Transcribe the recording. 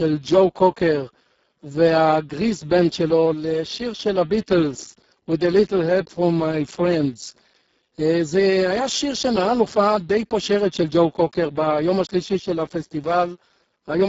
של ג'ו קוקר והגריס בנד שלו לשיר של הביטלס, With a little help from my friends. אה, זה היה שיר שנעל הופעה די פושרת של ג'ו קוקר ביום השלישי של הפסטיבל, היום